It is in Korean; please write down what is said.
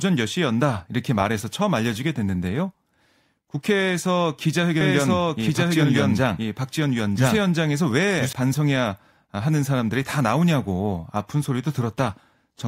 10시 에 연다 이렇게 말해서 처음 알려지게 됐는데요. 국회에서 기자회견을 연이 박지원 위원장 유세 현장에서 왜 반성해야 하는 사람들이 다 나오냐고 아픈 소리도 들었다.